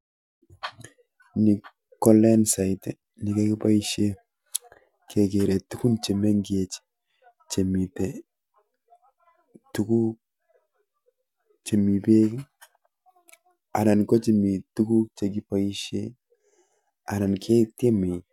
Niii kolendaiit nekipaishee kekere tugun chemengecheeen chemiii tuguk